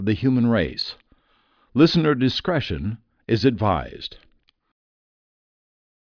the human race. Listener discretion is advised.